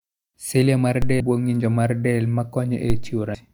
Cilia mar del bwo ng'injo mar del ma konyo e chiwo ranyisi.